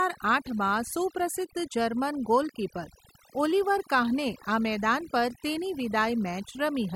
આઠમાં સુપ્રસિદ્ધ German goalkeeper, Oliver Kahn આ મેદાન પર તેની વિદાય મેચ રમી